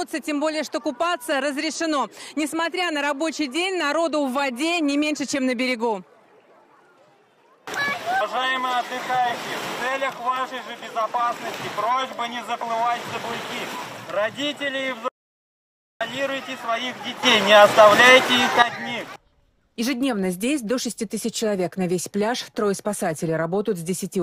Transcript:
тем более, что купаться разрешено. Несмотря на рабочий день, народу в воде не меньше, чем на берегу. Уважаемые отдыхающие, в целях вашей же безопасности просьба не заплывать за буйки. Родители и контролируйте своих детей, не оставляйте их одних. Ежедневно здесь до 6 тысяч человек на весь пляж. Трое спасателей работают с 10